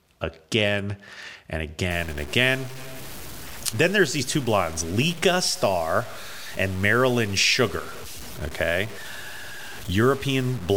again and again and again then there's these two blondes lika star and marilyn sugar okay european